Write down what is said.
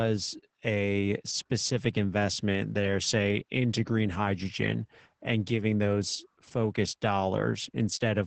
does a specific investment there, say, into green hydrogen and giving those focused dollars instead of